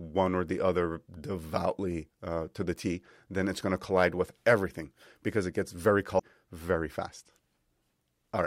one or the other devoutly uh, to the T, then it's going to collide with everything because it gets very culty very fast. All